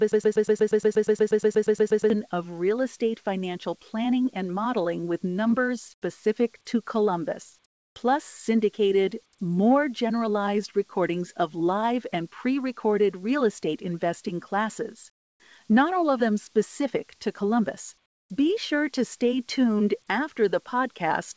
of real estate financial planning and modeling with numbers specific to Columbus, plus syndicated, more generalized recordings of live and pre recorded real estate investing classes, not all of them specific to Columbus. Be sure to stay tuned after the podcast